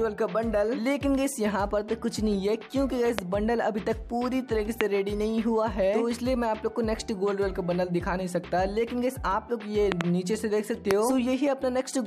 world का bundle लेकिन guess यहाँ पर तो कुछ नहीं है क्योंकि इस बंडल अभी तक पूरी तरीके से रेडी नहीं हुआ है तो इसलिए मैं आप लोग को नेक्स्ट गोल्ड वर्ल्ड का बंडल दिखा नहीं सकता लेकिन गैस आप लोग ये नीचे से देख सकते हो तो यही अपना नेक्स्ट